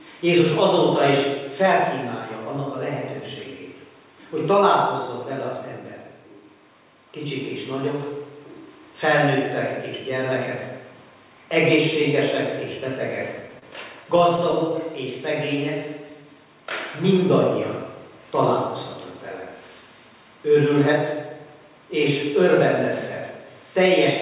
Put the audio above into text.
Jézus azóta is felkínálja annak a lehetőségét, hogy találkozzon vele az ember. Kicsik és nagyobb, felnőttek és gyermekek, egészségesek és betegek, gazdagok és szegények, mindannyian találkozhatunk vele. Örülhet és örvendezhet teljes